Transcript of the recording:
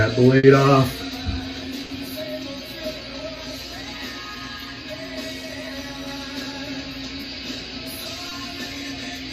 that blade off.